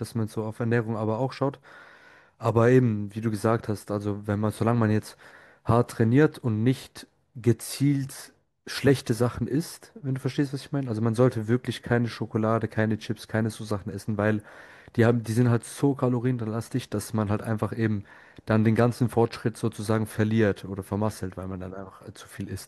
dass man so auf Ernährung aber auch schaut. Aber eben, wie du gesagt hast, also wenn man, solange man jetzt hart trainiert und nicht gezielt schlechte Sachen isst, wenn du verstehst, was ich meine. Also man sollte wirklich keine Schokolade, keine Chips, keine so Sachen essen, weil die haben, die sind halt so kalorienlastig, dass man halt einfach eben dann den ganzen Fortschritt sozusagen verliert oder vermasselt, weil man dann einfach äh, zu viel isst.